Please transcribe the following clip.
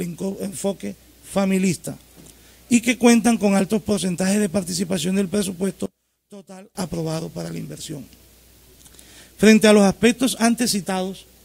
enfoque familista y que cuentan con altos porcentajes de participación del presupuesto total aprobado para la inversión. Frente a los aspectos antes citados,